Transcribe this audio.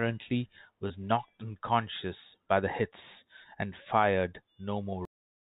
apparently was knocked unconscious by the hits and fired no more rounds.